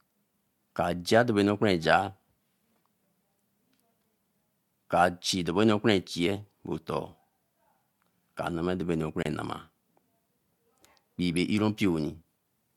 ka ja karebe nu ra kpan jah. Ka chi krabenu ra kparan chieeh otor, ka na ma krabenu ra kparan nama, kpii be oro mpio niee,